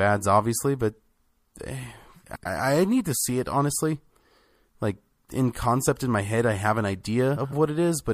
ads, obviously, but eh, I, I need to see it honestly. Like in concept in my head, I have an idea of what it is, but